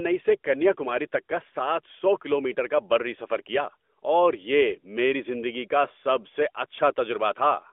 سے کنیا کماری تک کا سات سو کلومیٹر کا بَرّی سفر کیا اور یہ میری زندگی کا سب سے اچھا تجربہ تھا۔